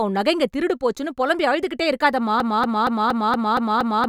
பவுன் நகைங்க திருடு போச்சுன்னு பொலம்பி அழுதுகிட்டே இருக்காதம்மா...